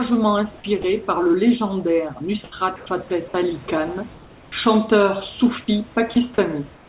largement inspiré par le légendaire Nusrat Fateh Ali Khan, chanteur soufi pakistanais.